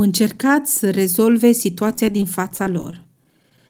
încercat să rezolve situația din fața lor,